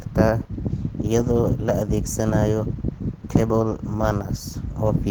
digikartah eyado la adegsanayoh tablemanner oo